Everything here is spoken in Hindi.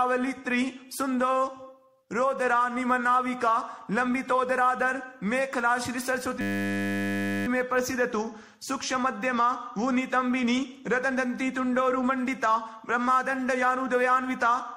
चावलित्री सुंदो रोदरा निमनाविका लंबी लंबितोदरादर मेखला श्री सरस्वती में प्रसिद्ध तु सूक्ष्म मध्यमा वो नितंबिनी रतन दंती तुंडोरु मंडिता ब्रह्मादंड यानु दयान्विता